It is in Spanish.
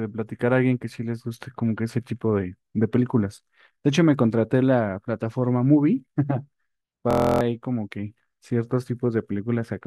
de platicar a alguien que sí les guste como que ese tipo de, de películas. De hecho, me contraté la plataforma Movie para ahí como que ciertos tipos de películas acá